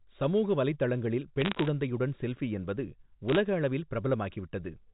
சமூக வலைதளங்களில் பெண் குழந்தையுடன் செஃல்பி என்பது உலக அளவில் பிரபலமாகிவிட்டது.